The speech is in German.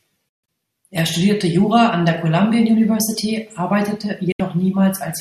Er studierte Jura an der Columbian University, arbeitete jedoch niemals als